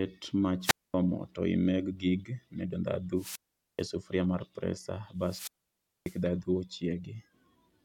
mach maromo to imeg gig medo dhadhu sufuria mar presa dhadhu ochiegi